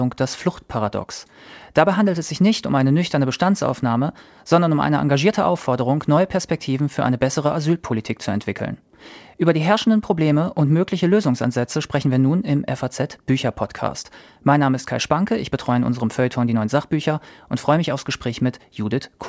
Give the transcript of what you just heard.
Das Fluchtparadox. Dabei handelt es sich nicht um eine nüchterne Bestandsaufnahme, sondern um eine engagierte Aufforderung, neue Perspektiven für eine bessere Asylpolitik zu entwickeln. Über die herrschenden Probleme und mögliche Lösungsansätze sprechen wir nun im FAZ Bücher Podcast. Mein Name ist Kai Spanke, ich betreue in unserem Feuilleton die neuen Sachbücher und freue mich aufs Gespräch mit Judith